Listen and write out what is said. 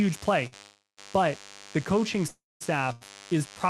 huge play. But the coaching staff is